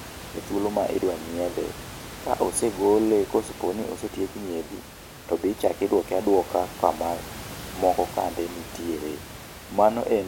e thuolo ma idwa nyiedhe, ka osegole koseponi osetiek nyiedhi to be ichak iduoke aduoka kama moko kande nitiere. Mano